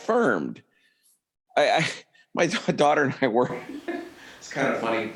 confirmed. I, I my daughter and I were. it's kind of funny.